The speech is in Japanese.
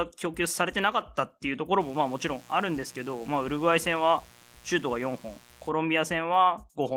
供給されてなかったっていうところもまあもちろんあるんですけど、まあウルグアイ戦はシュートが4本、コロンビア戦は5